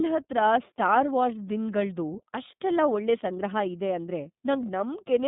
ಹತ್ರ Star Wars ದಿನಗಳ್ದು ಅಷ್ಟೆಲ್ಲ ಒಳ್ಳೆ ಸಂಗ್ರಹ ಇದೆ ಅಂದ್ರೆ ನಂಗ್‌ ನಂಬ್ಕೆನೇ